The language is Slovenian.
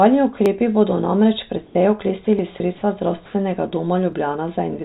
ukrepi bodo namreč precej oklestili sredstva Zdravstvenega doma Ljubljana za